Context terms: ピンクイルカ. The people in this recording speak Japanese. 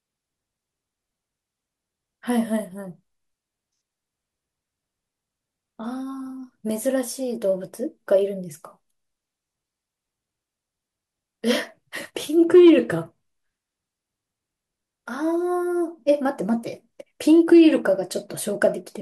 はいはいはい。ああ、珍しい動物がいるんですか ピンクイルカ。ああ、え、待って待って。ピンクイルカがちょっと消化できて